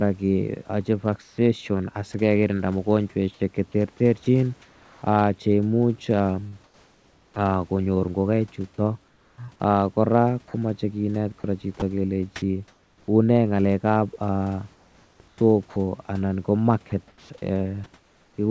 kora ke achi vaccination asi ke kirinda mogonchweshek che terterchin che imuch konyor ngokaichutok. Kora ko mache kinet kora chito kora kelechi une ng'alek ap soko anan ko market